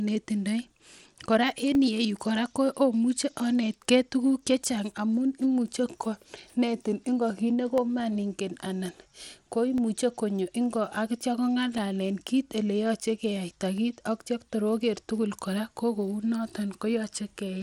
netindoi kora en iyeyu kora omuche onetgee tuguk chechang amun imuche konetin ngo kit nekomengen anan koimuche konyo ngo ak itya kongalalen kit eleyoche keyaita kit ak tor oker tugul kora ko kou noton koyoche keyai